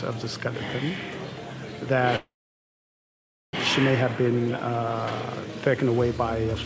of the skeleton, that she may have been uh, taken away by a